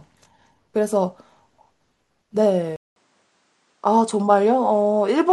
그래서 네. 아, 정말요? 어,